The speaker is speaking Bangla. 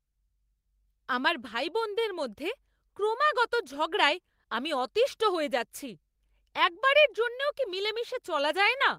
আমার ভাইবোনদের মধ্যে ক্রমাগত ঝগড়ায় আমি অতীষ্ঠ হয়ে যাচ্ছি। একবারের জন্যও কি মিলেমিশে চলা যায় না?